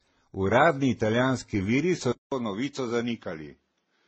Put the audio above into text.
Uradni italijanski viri so to novico zanikali.